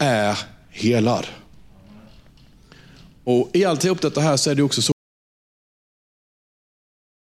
är helad. Och i alltihop detta här så är det också så